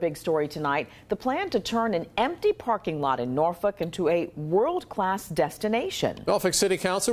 big story tonight. The plan to turn an empty parking lot in Norfolk into a world-class destination. Norfolk City Council